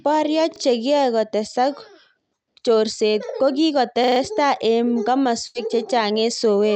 Poryo chekiyoe kotesak chorseet kokikotestai eng masweek chechamg eng Soweto